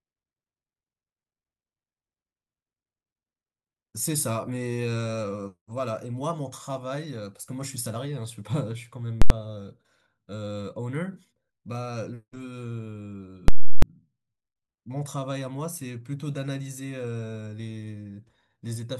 C'est ça. Mais euh, voilà. Et moi, mon travail, euh, parce que moi, je suis salarié, hein, je suis pas, je suis quand même pas euh, euh, owner. Bah le- mon travail à moi, c'est plutôt d'analyser euh, les les états